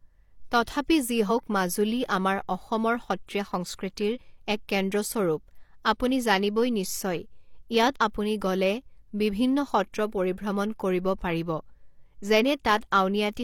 তথাপি যি হওক মাজুলী আমাৰ অসমৰ সত্ৰীয়া সংস্কৃতিৰ এক কেন্দ্ৰস্বৰূপ আপুনি জানিবই নিশ্চয়, ইয়াত আপুনি গ'লে বিভিন্ন সত্ৰ পৰিভ্ৰমণ কৰিব পাৰিব, যেনে তাত আউনীআাটী